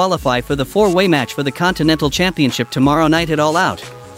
qualify for the four-way match for the Continental Championship tomorrow night at All Out.